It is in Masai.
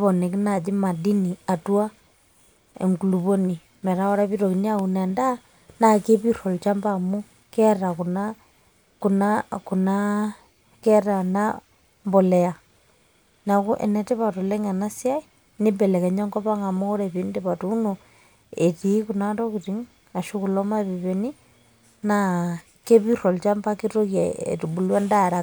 neponiki naaji madini atua enkulupuoni. metaa ore ake pee eitokini aun edaa, naa kepir olchampa amu keeta kuna. keeta enapoleya. neeku enetipat oleng ena siai. neibelekenya enkop ang amu ore pee iidip atuuno etii kuna tokitin. ashu kulo mapeepeni. naa kepir olchampa kitubulu edaa